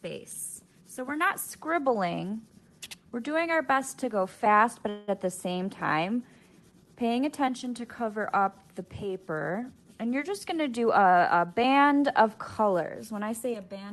space. So we're not scribbling. We're doing our best to go fast, but at the same time, paying attention to cover up the paper. And you're just gonna do a, a band of colors. When I say a band,